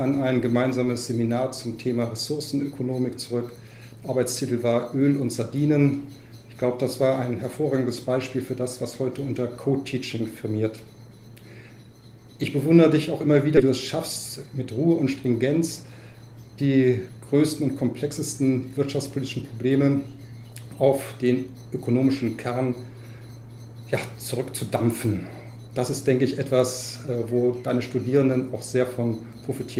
an ein gemeinsames Seminar zum Thema Ressourcenökonomik zurück. Arbeitstitel war Öl und Sardinen. Ich glaube, das war ein hervorragendes Beispiel für das, was heute unter Co-Teaching firmiert. Ich bewundere dich auch immer wieder, du es schaffst, mit Ruhe und Stringenz die größten und komplexesten wirtschaftspolitischen Probleme auf den ökonomischen Kern ja, zurückzudampfen. Das ist, denke ich, etwas, äh, wo deine Studierenden auch sehr von profitieren